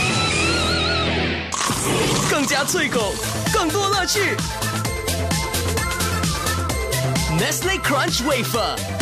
更加脆口，更多乐趣。Nestle Crunch Wafer，